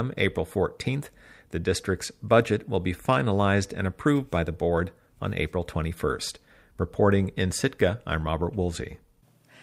April 14th. The district's budget will be finalized and approved by the board on April 21st. Reporting in Sitka, I'm Robert Woolsey.